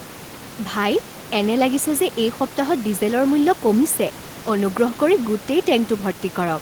ভাই, এনে লাগিছে যে এই সপ্তাহত ডিজেলৰ মূল্য কমিছে। অনুগ্ৰহ কৰি গোটেই টেংকটো ভৰ্তি কৰক।